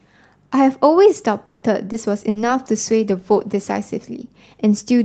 I have always doubted this was enough to sway the vote decisively and still